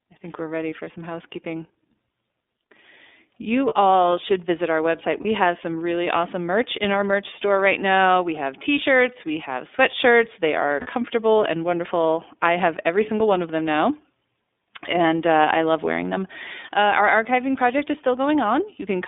think we're ready for some housekeeping. You all should visit our website. We have some really awesome merch in our merch store right now. We have t shirts, we have sweatshirts. They are comfortable and wonderful. I have every single one of them now and uh, I love wearing them. Uh, our archiving project is still going on. You can